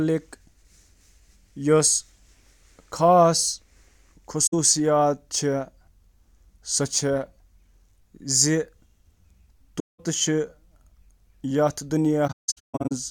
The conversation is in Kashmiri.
خصوٗصی خصوٗصِیاتن منٛز